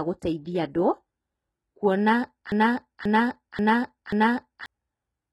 gũteithia andũ, kuona